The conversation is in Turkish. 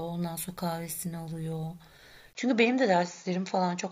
ondan sonra kahvesini alıyor. Çünkü benim de derslerim falan çok